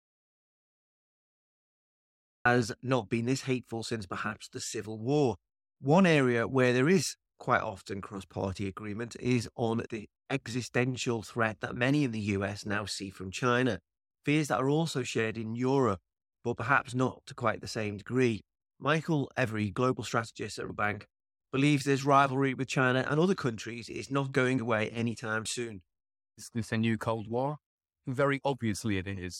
of has not been this hateful since perhaps the Civil War. One area where there is quite often cross party agreement is on the existential threat that many in the US now see from China, fears that are also shared in Europe, but perhaps not to quite the same degree. Michael Every, global strategist at Bank, believes this rivalry with China and other countries is not going away anytime soon. Is this a new Cold War? Very obviously, it is